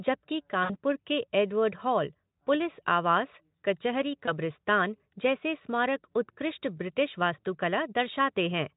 जबकि कानपुर के Edward Hall, police आवास, कचहरी कब्रिस्तान जैसे स्मारक उत्कृष्ट ब्रिटिश वास्तुकला दर्शाते हैं।